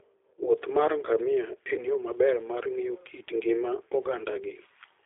wuoth mar ngamia en yo maber mar ng'eyo kit ngima ogandagi.